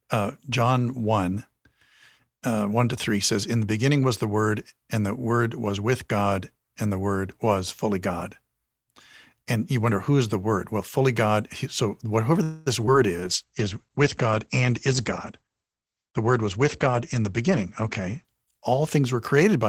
Uh, John 1, uh, 1 to 3 says, In the beginning was the Word, and the Word was with God, and the Word was fully God. And you wonder, who is the Word? Well, fully God. So whatever this Word is, is with God and is God. The Word was with God in the beginning. Okay. All things were created by